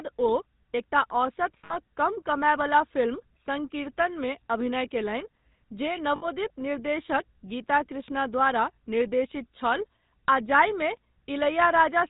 ओ एकटा औसतसँ कम कमायवला फिल्म 'संकीर्तन' मे अभिनय कयलनि जे नवोदित निर्देशक गीता कृष्णा द्वारा निर्देशित छल आ जाहिमे इलैयाराजा